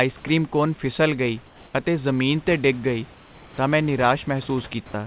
Ice cream cone ਫਿਸਲ ਗਈ ਅਤੇ ਜ਼ਮੀਨ 'ਤੇ ਡਿੱਗ ਗਈ ਤਾਂ ਮੈਂ ਨਿਰਾਸ਼ ਮਹਿਸੂਸ ਕੀਤਾ।